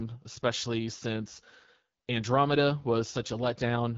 especially since Andromeda was such a letdown.